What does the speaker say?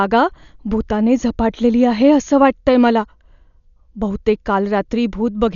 जागा भुताने झपाटलेली आहे असं वाटतंय मला. बहुतेक काल रात्री भूत